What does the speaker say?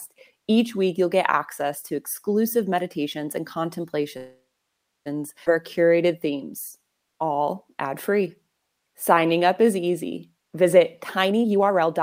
each week you'll get access to exclusive meditations and contemplations cover curated themes, all ad free. Signing up is easy. Visit tinyurl.com